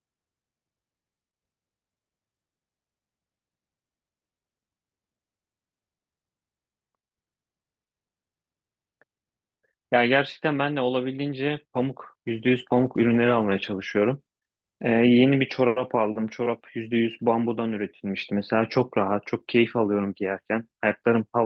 Ya gerçekten ben de olabildiğince pamuk, %100 pamuk ürünleri almaya çalışıyorum. Ee, yeni bir çorap aldım. Çorap %100 bambudan üretilmişti. Mesela çok rahat, çok keyif alıyorum giyerken. Ayaklarım